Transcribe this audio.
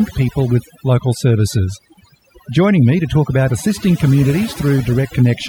link people with local services. Joining me to talk about assisting communities through direct connection